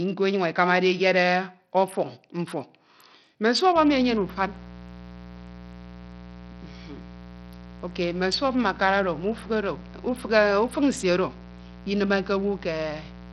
nko enyuñ ekamade eyed ọfọñ mfo, mme suọp emi enyene ufan, ok, mme suọp mbakara oro, ufik oro, mme ufik nsie oro, inimeke owu ke